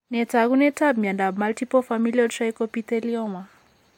Nee taakunetab myondap Multiple familial trichoepithelioma?